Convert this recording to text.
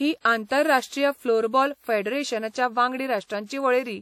ही आंतरराष्ट्रीय फ्लोरबॉल फॅडरेशनाच्या वांगडी राष्ट्रांची वळेरी.